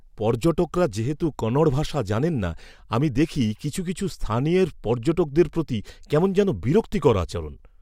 পর্যটকরা যেহেতু কনড় ভাষা জানেন না, আমি দেখি কিছু কিছু স্থানীয়ের পর্যটকদের প্রতি কেমন যেন বিরক্তিকর আচরণ।